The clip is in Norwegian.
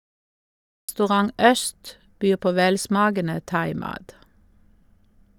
Restaurant Øst byr på velsmakende thaimat.